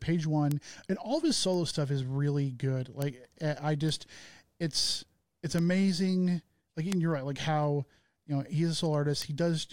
page one, and all of his solo stuff is really good. Like eh, I just, it's it's amazing. Like and you're right, like how you know he's a solo artist. He does